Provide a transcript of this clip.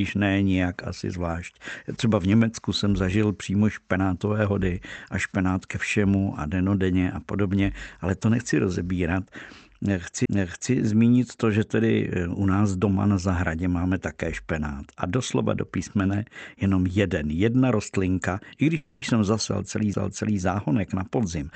ne nějak asi zvlášť. Třeba v Německu jsem zažil přímo špenátové hody a špenát ke všemu a denodenně a podobně, ale to nechci rozebírat chci zmínit to, že tedy eh, u nás doma na zahradě máme také špenát. A doslova do písmene jenom jeden, jedna rostlinka, i když jsem zasel celý záhonek na podzim, tak z něj